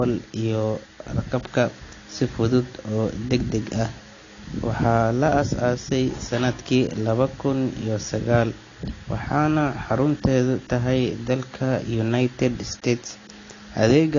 iyo rakaabka si fudud oo degdeg ah. Waxaa la aasaasay sanadkii laba kun iyo sagaal, waxaana xarunteedu tahay dalka United States. Adeegga